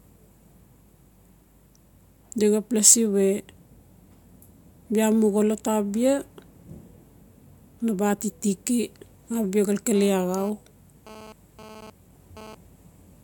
di xap lasi we bia mu xolot a bia na ba atitiki a bia xalkele axau